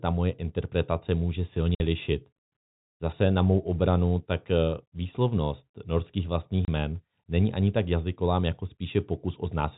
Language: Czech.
ta moje interpretace může silně lišit. Zase na mou obranu, tak eh, výslovnost norských vlastních jmen není ani tak jazykolám jako spíše pokus o